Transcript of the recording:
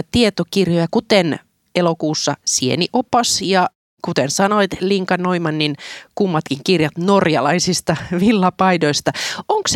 tietokirjoja, kuten elokuussa Sieniopas ja kuten sanoit, Linka Noimannin kummatkin kirjat norjalaisista villapaidoista. Onko se